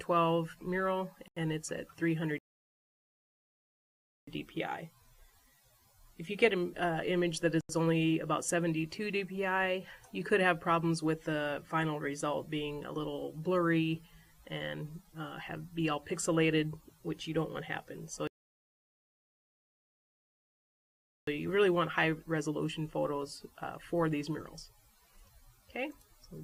12 mural and it's at 300 DPI. If you get an uh, image that is only about 72 DPI, you could have problems with the final result being a little blurry and uh, have be all pixelated, which you don't want to happen. So you really want high resolution photos uh, for these murals. Okay, so we've